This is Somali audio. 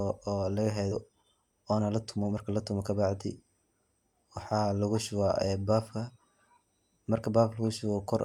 oo lagahagajiyo oona latumo marki latumo kabacdi waxaa lagushuba ee baafka marki baafka lagushubo kor